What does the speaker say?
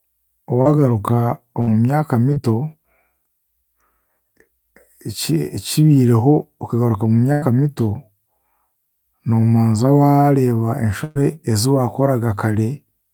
Waagaruka omu myaka mito. Ki- Kibaireho okagaruka mu myaka mito, noomanza waareeba enshobe ezi waakoraga kare,